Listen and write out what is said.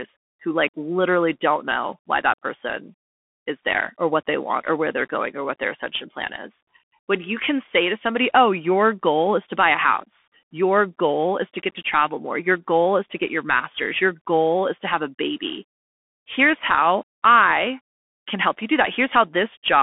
who like literally don't know why that person is there or what they want or where they're going or what their ascension plan is. When you can say to somebody, oh, your goal is to buy a house, your goal is to get to travel more, your goal is to get your master's, your goal is to have a baby. Here's how I can help you do that. Here's how this job